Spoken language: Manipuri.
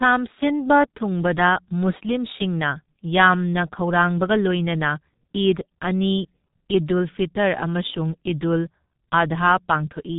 ꯑꯁꯥꯝ ꯁꯤꯟꯕ ꯊꯨꯡꯕꯗ ꯃꯨꯁꯂꯤꯝꯁꯤꯡꯅ ꯌꯥꯝꯅ ꯈꯧꯔꯥꯡꯕꯒ ꯂꯣꯏꯅꯅ ꯏꯗ ꯑꯅꯤ ꯏꯗꯗꯨꯜ ꯐꯤꯇꯔ ꯑꯃꯁꯨꯡ ꯏꯗꯗꯨꯜ ꯑꯥꯙꯥ ꯄꯥꯡꯊꯣꯛꯏ꯫